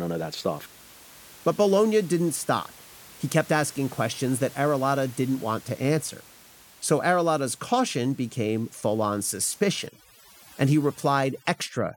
none of that stuff. But Bologna didn't stop. He kept asking questions that Arillotta didn't want to answer. So Arillotta's caution became full on suspicion, and he replied extra